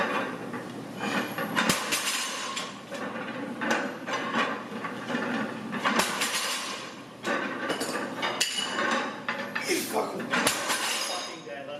Fuck.